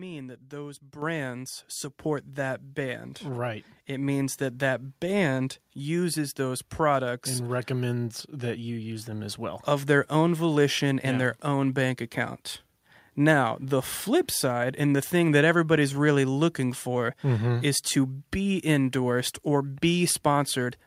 mean that those brands support that band. Right. It means that that band uses those products and recommends that you use them as well of their own volition and yeah. their own bank account. Now, the flip side and the thing that everybody's really looking for mm-hmm. is to be endorsed or be sponsored